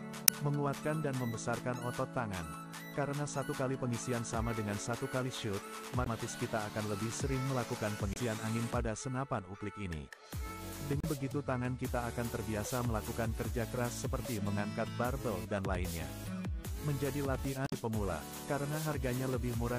Menguatkan dan membesarkan otot tangan. Karena satu kali pengisian sama dengan satu kali shoot, maka otomatis kita akan lebih sering melakukan pengisian angin pada senapan uplik ini. Dengan begitu tangan kita akan terbiasa melakukan kerja keras seperti mengangkat barbel dan lainnya. Menjadi latihan pemula, karena harganya lebih murah